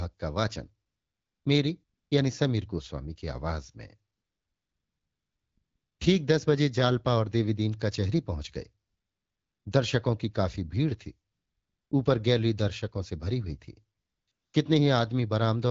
का वाचन मेरी यानी समीर गोस्वामी की आवाज में ठीक दस बजे जालपा और देवीदीन कचहरी पहुंच गए दर्शकों की काफी भीड़ थी ऊपर गैलरी दर्शकों से भरी हुई थी कितने ही आदमी बरामदों